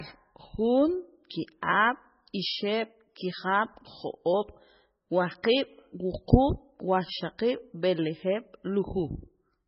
juun, ki'ab', ixeb', kijab', jo'oob', wajqiib', wuquub', wajxaqiib', b'elejeeb', lujuuj